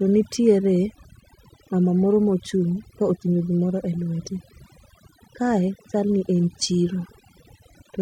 nitiere mama moro mochung' ma oting'o gimoro e lwete. Kae chal ni en chiro to